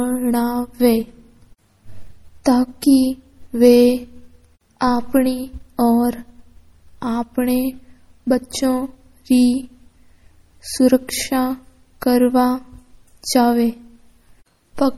बनवा। और बा बिन महीना आप रे और आप रा बच्चा रे रक्षा करवा चावा हा।